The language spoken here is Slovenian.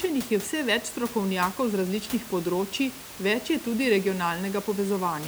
je vse več strokovnjakov z različnih področij, več je tudi regionalnega povezovanja.